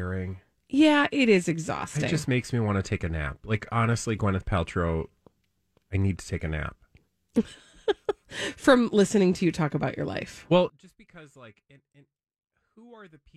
tiring. Yeah, it is exhausting. It just makes me want to take a nap. Like honestly, Gwyneth Paltrow, I need to take a nap. From listening to you talk about your life. Well, just because like and and who are the